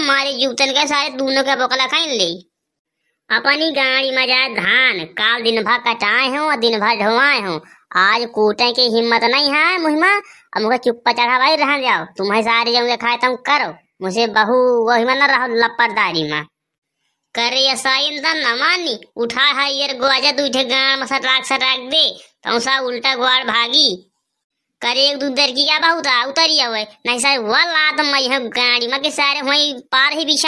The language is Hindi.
मारे जूतन के सारे दोनों के बोकला खाई ले अपनी गाड़ी में जाए धान काल दिन भर कटाए हो और दिन भर ढोवाए हो आज कूटे की हिम्मत नहीं है मुहिमा अब मुझे चुप्पा चढ़ा भाई रह जाओ तुम्हें सारी जंगे खाए तुम करो मुझे बहु वही मन रहो लपरदारी में करे यसाइन तन न मानी उठा है यार गुआजा दूठे गांव में सटाक सटाक दे तो सा उल्टा गुआर भागी करे एक दूध दर की क्या बहुत तो आ उतरिया हुए नहीं सर वाला तो मैं गाड़ी में के सारे वहीं पार ही